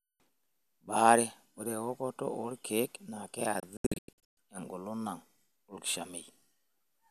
Baare. Ore ewokoto olkeek naa keathiri engolon ang' olkishamiet.